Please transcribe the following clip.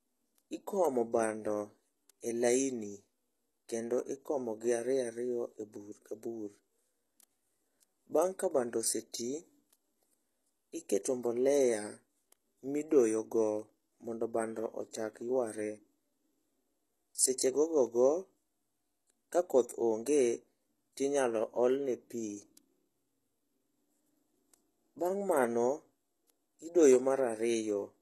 Ikomo bando e laini kendo ikomo gi ariyo ariyo e bur ka bur. Bang' ka bando oseti iketo mbolea midoyo go mondo bando ochak yware seche gogo go ka koth onge tinyalo ol ne pii . Bang' mano idoyo mar ariyo